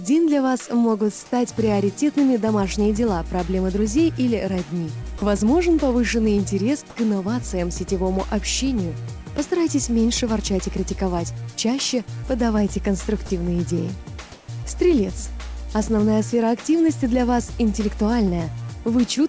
день для вас могут стать приоритетными домашние дела, проблемы друзей или родни. Возможен повышенный интерес к инновациям, сетевому общению. Постарайтесь меньше ворчать и критиковать, чаще подавайте конструктивные идеи. Стрелец. Основная сфера активности для вас интеллектуальная. Вы чутко